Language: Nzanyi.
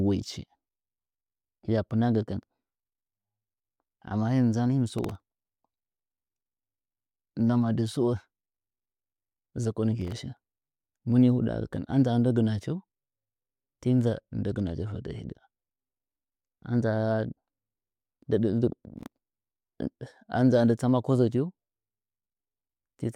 woi chi hɨya pɨna gɚkɨn amma him nzan him suo ndama dɨ suo zoko ngɨye shin muni huɗaa gɚkin a nzaa nda gɨnachih ti nza ndɨ gɨna chi fetɚ hiɗɚ a nzaa ndɨ tsama kozɚku ti